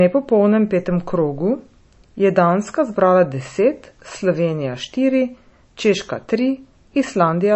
nepopolnem petem krogu je Danska zbrala deset, Slovenija štiri, Češka tri, Islandija